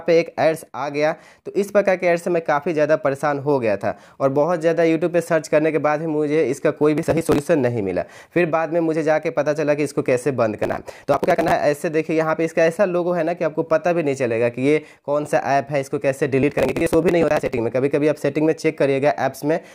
पे एक एड्स आ गया तो इस प्रकार के एड्स से मैं काफ़ी ज़्यादा परेशान हो गया था और बहुत ज़्यादा यूट्यूब पे सर्च करने के बाद भी मुझे इसका कोई भी सही सोल्यूशन नहीं मिला फिर बाद में मुझे जाके पता चला कि इसको कैसे बंद करना है तो आपको क्या करना है ऐसे देखिए यहाँ पर इसका ऐसा लोगो है ना कि आपको पता भी नहीं चलेगा कि ये कौन सा ऐप है इसको कैसे डिलीट करेंगे क्योंकि ये शो भी नहीं होता है सेटिंग में कभी कभी आप सेटिंग में चेक करिएगा ऐप्स में तो